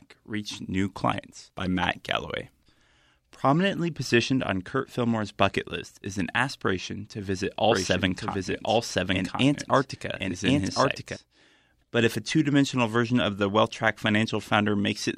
reach new clients by Matt Galloway. Prominently positioned on Kurt Fillmore's bucket list is an aspiration to visit all seven continents, and Antarctica is in his sights. But if a two dimensional version of the WealthTrack Financial founder makes it